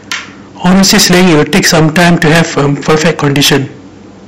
it will take some time to have a condition